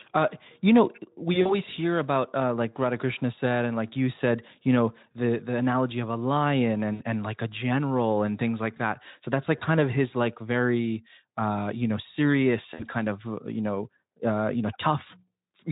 Uh, you know, we always hear about, uh, like Radhakrishna said, and like you said, you know, the the analogy of a lion and and like a general and things like that. So that's like kind of his like very, uh, you know, serious kind of you know, uh, you know, tough, you